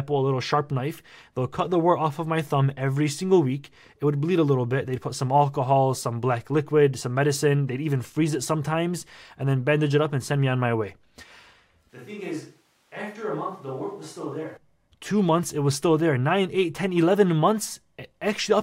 a little sharp knife, they'll cut the wart off of my thumb every single week. It would bleed a little bit. They'd put some alcohol, some black liquid, some medicine, they'd even freeze it sometimes, and then bandage it up and send me on my way. The thing is, after a month, the wart was still there. Two months, it was still there. Nine, eight, ten, eleven months, actually up